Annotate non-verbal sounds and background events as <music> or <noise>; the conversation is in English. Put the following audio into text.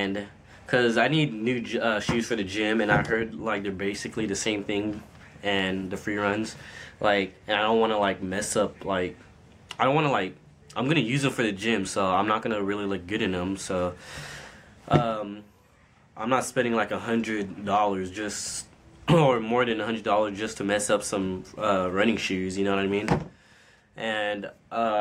because I need new uh, shoes for the gym and I heard like they're basically the same thing and the free runs. Like, and I don't want to like mess up like, I don't want to like, I'm going to use them for the gym so I'm not going to really look good in them. So, um, I'm not spending like a $100 just <clears throat> or more than $100 just to mess up some uh, running shoes, you know what I mean? And um,